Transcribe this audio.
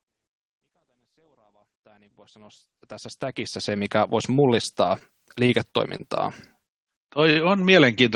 niin mikä on tänne seuraava, tämä niin voisi sanoa tässä stackissa se, mikä voisi mullistaa liiketoimintaa? Toi on mielenkiintoinen